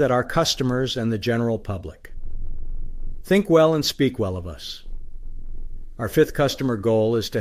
that our customers and the general public think well and speak well of us. Our fifth customer goal is to